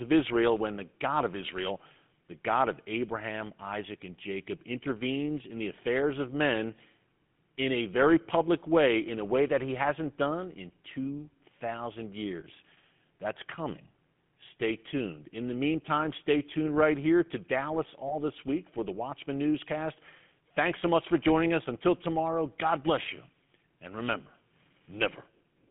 of Israel when the God of Israel the God of Abraham, Isaac, and Jacob, intervenes in the affairs of men in a very public way, in a way that he hasn't done in 2,000 years. That's coming. Stay tuned. In the meantime, stay tuned right here to Dallas all this week for the Watchman newscast. Thanks so much for joining us. Until tomorrow, God bless you. And remember, never